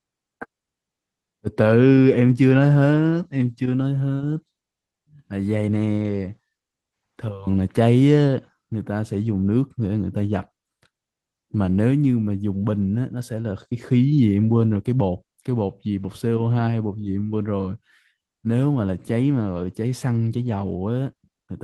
từ từ em chưa nói hết em chưa nói hết là vậy nè thường là cháy á người ta sẽ dùng nước để người ta dập mà nếu như mà dùng bình á nó sẽ là cái khí gì em quên rồi cái bột cái bột gì bột co hai hay bột gì em quên rồi nếu mà là cháy mà gọi là cháy xăng cháy dầu á người